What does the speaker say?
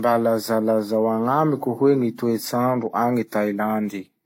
Mba lazalazao agnamiko hoe gny toetsandro agny Tailandy?